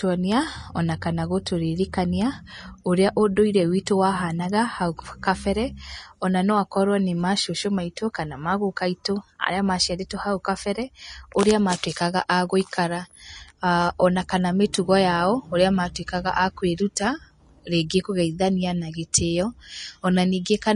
Nĩgũtuonia ona kana gũtũririkania ũrĩa ũndũire witũ wahanaga hau gabere, ona no akorwo nĩ macũcũ maitũ kana maguka aitũ arĩa maciarĩtwo hau kabere ũrĩa matuĩkaga a gũikara, ona kana mĩtugo yao ũrĩa matuĩkaga a kwĩruta ringĩ kũgeithania na gĩtĩo, ona ningĩ kana